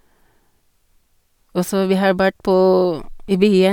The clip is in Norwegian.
Og så vi har vært på i byen.